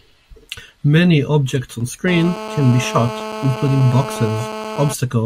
Many objects onscreen can be shot including boxes, obstacles